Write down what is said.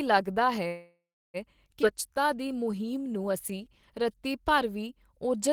ਲੱਗਦਾ ਹੈ ਕਿ ਸਵੱਛਤਾ ਦੀ ਮੁਹਿੰਮ ਨੂੰ ਅਸੀਂ ਰੱਤੀ ਭਰ ਵੀ ਓਝਲ